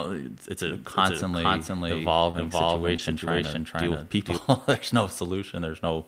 know it's, a constantly evolving situation trying to deal with people there's no solution there's no